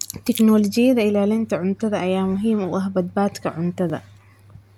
Tignoolajiyada ilaalinta cuntada ayaa muhiim u ah badbaadada cuntada.